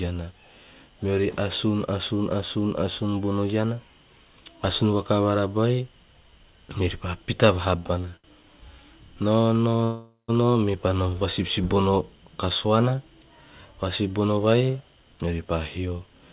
iana, meori asun asun asun asun, bono iana. Asun vakavara va bono iana, meorii pa pita vaha bana nao nao nao nao meori pa sibsibono kasuana, va sibono va meoro pa hio,